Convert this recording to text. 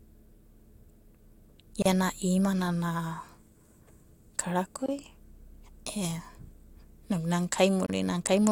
Iana ima nana karakoi ea nana kaimurinanai